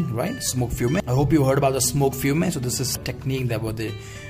right smoke fume hope you heard about the smoke fume so this is technique that what they